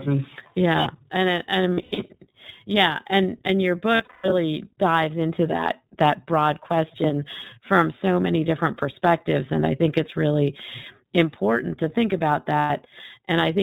question? Yeah, and it, and it, yeah, and and your book really dives into that that broad question from so many different perspectives, and I think it's really important to think about that. And I think